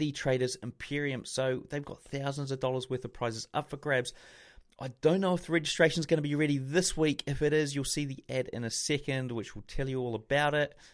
Traders Imperium. So they've got thousands of dollars worth of prizes up for grabs. I don't know if the registration is going to be ready this week. If it is, you'll see the ad in a second, which will tell you all about it